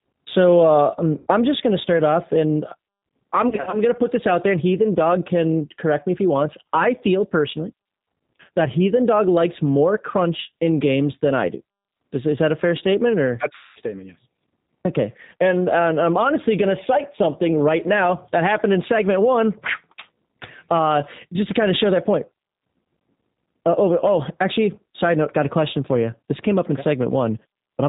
So uh, I'm just going to start off and I'm, I'm going to put this out there and Heathen Dog can correct me if he wants. I feel personally that Heathen Dog likes more crunch in games than I do. Is, is that a fair statement or? That's statement, yes. Okay. And, and I'm honestly going to cite something right now that happened in segment one uh, just to kind of show that point. Uh, oh, oh, actually, side note, got a question for you. This came up okay. in segment one, but I'm